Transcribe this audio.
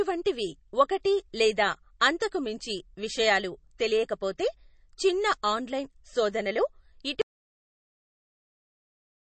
అటువంటివి ఒకటి లేదా అంతకు మించి విషయాలు తెలియకపోతే, చిన్న ఆన్లైన్ శోధనలో